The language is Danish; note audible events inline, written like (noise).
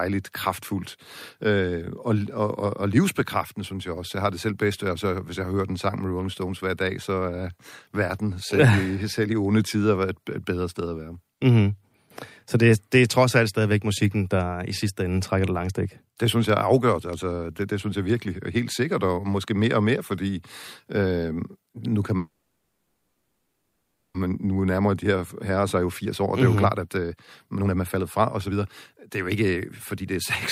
dejligt, kraftfuldt. Øh, og, og, og, og livsbekræftende, synes jeg også. Jeg har det selv bedst, altså, hvis jeg hører den sang med Rolling Stones hver dag, så er verden selv i, (laughs) selv i onde tider et, et bedre sted at være. Mm-hmm. Så det, det er trods alt stadigvæk musikken, der i sidste ende trækker det stik. Det synes jeg er afgørt, altså det, det synes jeg virkelig helt sikkert, og måske mere og mere, fordi øh, nu kan man nu nærmere de her herrer sig jo 80 år, og det er jo mm-hmm. klart, at øh, nogle af dem er faldet fra, og så videre det er jo ikke, øh, fordi det er (laughs) sex,